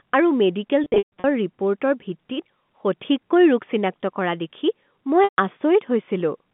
আৰু মেডিকেল টেষ্টৰ ৰিপ'ৰ্টৰ ভিত্তিত সঠিককৈ ৰোগ চিনাক্ত কৰা দেখি মই আচৰিত হৈছিলোঁ!